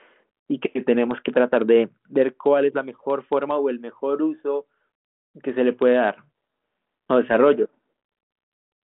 y que tenemos que tratar de ver cuál es la mejor forma o el mejor uso que se le puede dar o desarrollo.